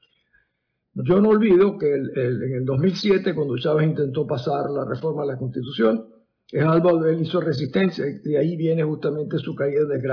Yo no olvido que en el 2007, cuando Chávez intentó pasar la reforma a la Constitución, es Alba hizo resistencia y ahí viene justamente su caída de